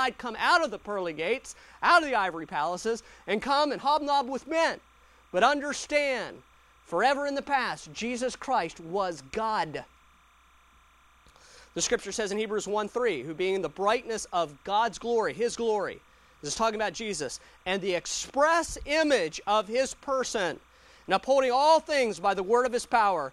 come out of the pearly gates, out of the ivory palaces, and come and hobnob with men. But understand, forever in the past, Jesus Christ was God. The scripture says in Hebrews 1 3, who being the brightness of God's glory, his glory, this is talking about Jesus, and the express image of his person, and upholding all things by the word of his power,